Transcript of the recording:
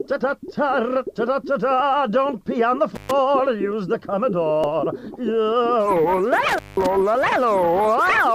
pee on the floor, use the commodore. Yo, la la la.